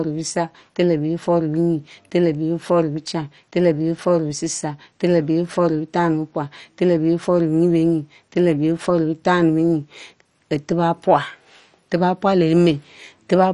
le biesarr, Letel lebi biefurr le bienyie, Letel lebi biefurr le biechan, Letel lebi biefurr le biesie sarr, Letel lebi biefurr le biechan le biepual, Letel lebi biefurr le bienyie bienyie, Letel lebi biefurr le biechan le bienyie, Betep bapual, Betep bapual le ime, Betep